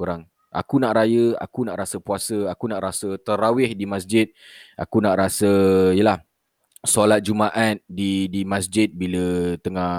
korang Aku nak raya, aku nak rasa puasa, aku nak rasa terawih di masjid, aku nak rasa yalah solat Jumaat di di masjid bila tengah